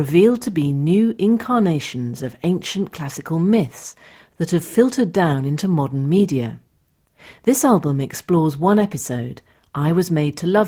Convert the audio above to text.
revealed to be new incarnations of ancient classical myths that have filtered down into modern media. This album explores one episode, I Was Made to Love